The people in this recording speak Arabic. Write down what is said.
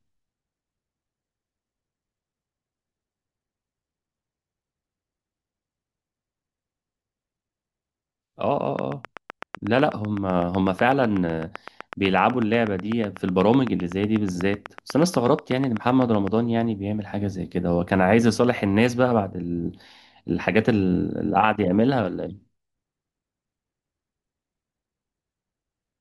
اه اه اه لا لا هم هم فعلا آه، بيلعبوا اللعبة دي في البرامج اللي زي دي بالذات بس انا استغربت يعني ان محمد رمضان يعني بيعمل حاجة زي كده هو كان عايز يصالح الناس بقى بعد ال- الحاجات ال- اللي قعد يعملها ولا ايه